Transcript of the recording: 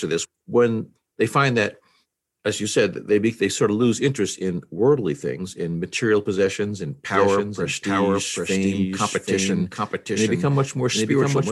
to this. When they find that, as you said, they, they sort of lose interest in worldly things, in material possessions, in power, prestige, fame, competition, and they become much more spiritual,